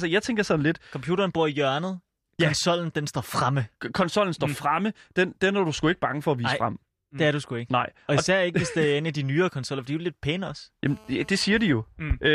jeg tænker sådan lidt... Computeren bor i hjørnet. Ja. Konsollen, den står fremme. Konsollen står mm. fremme. Den, den er du sgu ikke bange for at vise Ej. frem. Det er mm. du sgu ikke. Nej. Og især ikke, hvis det er en af de nyere konsoller, for de er jo lidt pæne også. Jamen, det, det siger de jo. Mm.